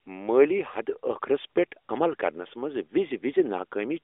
مٲلی حدٕ ٲخرس پیٹھ عمل کرنس منٛز وِزِ وِزِ ناکٲمی